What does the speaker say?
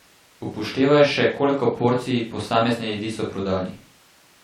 Upoštevaj še koliko porcij posamezne jedi so prodali.